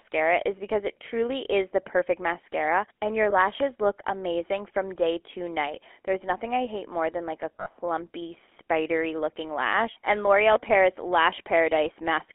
mascara is because it truly is the perfect mascara, and your lashes look amazing from day to night. There's nothing I hate more than like a clumpy, spidery looking lash, and L'Oreal Paris Lash Paradise